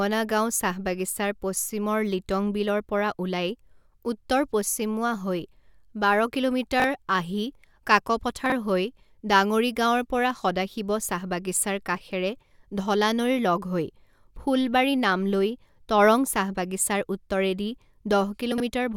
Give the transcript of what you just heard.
টঙনা গাঁও চাহবাগিছাৰ পশ্চিমৰ লিটংবিলৰ পৰা ওলাই উত্তৰ পশ্চিমমুৱা হৈ বাৰ কিলোমিটাৰ আহি কাকপথাৰ হৈ ডাঙৰি গাঁৱৰ পৰা সদাশিৱ চাহবাগিছাৰ কাষেৰে ঢলা নৈৰ লগ হৈ ফুল বাৰী নামলৈ টৰং চাহবাগিছাৰ উত্তৰেদি দহ কিলোমিটাৰ